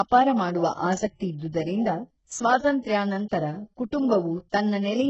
ವ್ಯಾಪಾರ ಮಾಡುವ ಆಸಕ್ತಿಯಿದ್ದುದರಿಂದ ಸ್ವಾತಂತ್ರ್ಯಾ ನಂತರ ಕುಟುಂಬವು ತನ್ನ